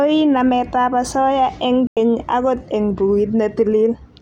namet ab asoya eng' kenye angot eng bukuit ne tilil